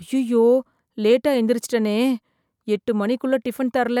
ஐயையோ, லேட்டா எந்திரிச்சிட்டனே, எட்டு மணிக்குள்ள டிபன் தரலன்னா